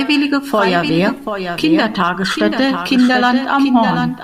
Freiwillige Feuerwehr; Kindertagesstätte "Kinderland